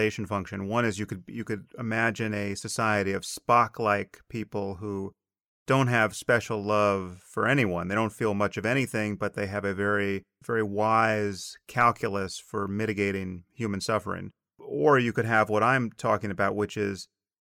function. One is you could you could imagine a society of Spock-like people who don't have special love for anyone. They don't feel much of anything, but they have a very very wise calculus for mitigating human suffering. Or you could have what I'm talking about, which is